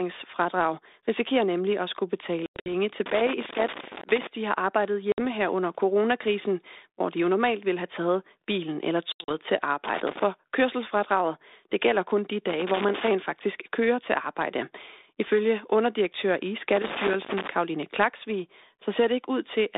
befordringsfradrag, risikerer nemlig at skulle betale penge tilbage i skat, hvis de har arbejdet hjemme her under coronakrisen, hvor de jo normalt ville have taget bilen eller toget til arbejdet. For kørselsfradraget, det gælder kun de dage, hvor man rent faktisk kører til arbejde. Ifølge underdirektør i Skattestyrelsen, Karoline Klaksvig, så ser det ikke ud til,